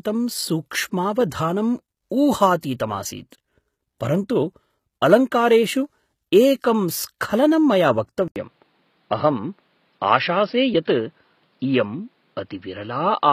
सूक्ष्मावधानम् ऊहातीतं आसीत्, परन्तु अलङ्कारेषु एकं स्खलनम् मया वक्तव्यम्। अहम् आशासे यत् इयं अतिविरला